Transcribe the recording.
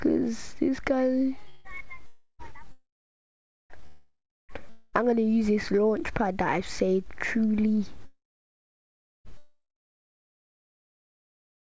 Because this guy... going to use this launch pad that I've saved truly.